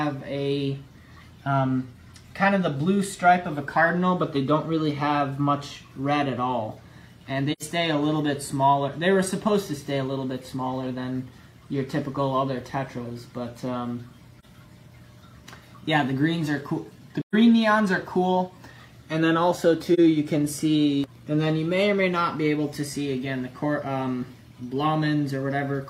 a, um, kind of the blue stripe of a cardinal, but they don't really have much red at all and they stay a little bit smaller. They were supposed to stay a little bit smaller than your typical other tetras, but um, yeah, the greens are cool. The green neons are cool, and then also too you can see, and then you may or may not be able to see again the cor um, Blomins or whatever